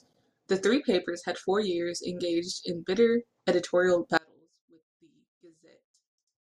The three papers had for years engaged in bitter editorial